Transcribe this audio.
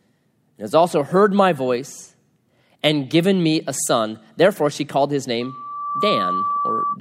and has also heard my voice and given me a son. Therefore, she called his name Dan or